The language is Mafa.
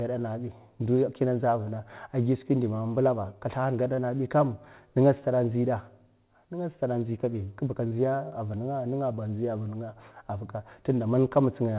ka sliha gana bi kam ninga stad a’ nzi kabi kab ka nziya ninga ba a’ nzi kam